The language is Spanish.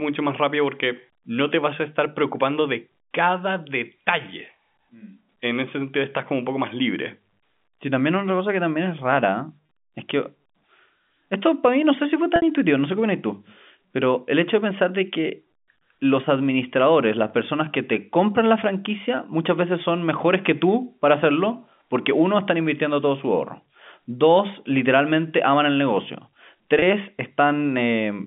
mucho más rápido porque no te vas a estar preocupando de cada detalle. Mm. En ese sentido estás como un poco más libre. Sí, también otra cosa que también es rara es que... Esto para mí no sé si fue tan intuitivo, no sé qué opinas tú, pero el hecho de pensar de que los administradores, las personas que te compran la franquicia, muchas veces son mejores que tú para hacerlo, porque uno, están invirtiendo todo su ahorro. Dos, literalmente aman el negocio. Tres, están eh,